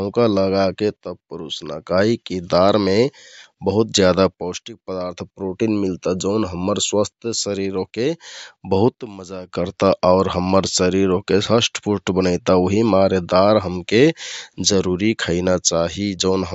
छौंका लगाके परुसना । काहिकि दारमे बहुत ज्यादा पौष्टिक पदार्थ प्रोटिन मिलता जौन हम्मर स्वस्थ शरिर ओहके बहुत मजा करता आउर हम्मर शरिर ओहके हस्टपुस्ट बनैता । उहिमारे दार हमके जरुरि खैना चाहि जौन